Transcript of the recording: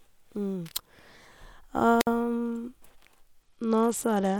Nå så er det...